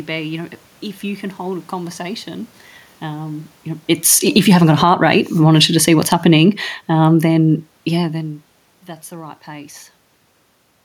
be, you know, if you can hold a conversation, um, you know, it's if you haven't got a heart rate monitor to see what's happening, um, then yeah, then that's the right pace.